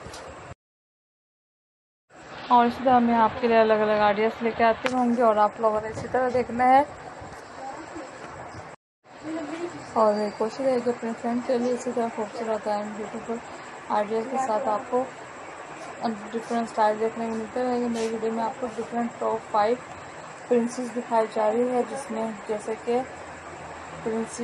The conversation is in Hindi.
और इसी तरह मैं आपके लिए अलग अलग आइडियाज़ लेके आती रहूँगी और आप लोगों ने इसी तरह देखना है और मेरी कोशिश है कि अपने फ्रेंड के लिए इसी तरह खूबसूरत एंड ब्यूटीफुल आइडियाज़ के साथ आपको डिफरेंट स्टाइल देखने को मिलते हैं मेरे वीडियो में आपको डिफरेंट टॉप फाइव प्रिंसेस दिखाई जा रही है जिसमें जैसे कि प्रिंसेस